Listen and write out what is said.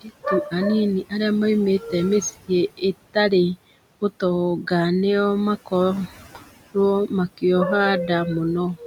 Airĩtu anini arĩa maumĩte mĩciĩ ĩtarĩ ũtonga nĩo manakorũo makĩoha nda mũno